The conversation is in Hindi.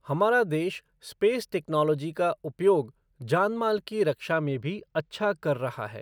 हमारा देश, स्पेस टेक्नोलॉजी का उपयोग जानमाल की रक्षा में भी अच्छा कर रहा है।